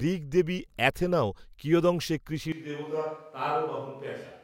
Greek দেবী, অ্যাথেনাও কিয়দংশে, কৃষির দেবতা, তাঁরও বাহন পেঁচা